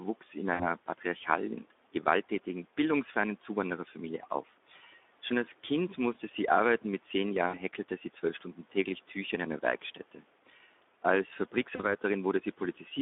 wuchs in einer patriarchalen, gewalttätigen, bildungsfernen Zuwandererfamilie auf. Schon als Kind musste sie arbeiten, mit zehn Jahren häkelte sie zwölf Stunden täglich Tücher in einer Werkstätte. Als Fabriksarbeiterin wurde sie politisiert,